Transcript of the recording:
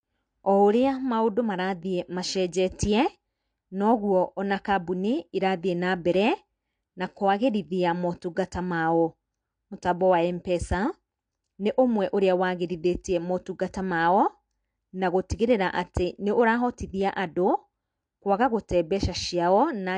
O ũrĩa maũndũ marathiĩ macenjetie, no guo ona kambuni irathiĩ na mbere, na kũagĩrithia motungata mao. Mũtambo wa M-Pesa nĩ ũmwe ũrĩa wagĩrithĩtie motungata mao na gũtigĩrĩra atĩ nĩ ũrahotithia andũ kũaga gũte mbeca ciao na